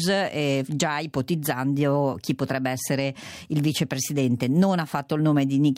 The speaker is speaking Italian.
eh, già ipotizzando chi potrebbe essere il vicepresidente. Non ha fatto il nome di Nikki